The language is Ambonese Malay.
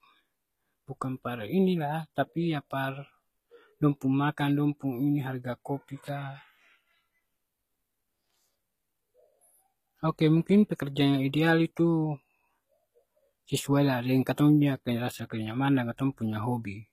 bukang par e ini lah tapi ya par dong pung makang, dong pung ini harga kopi ka. Oke mungkin pekerjaan yang ideal itu sesuai lah deng katong punya kaya rasa kenyamanan deng katong punya hobi.